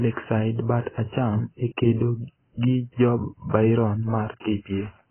Lakeside (bat acham) e kedo gi Job Byron mar KPA.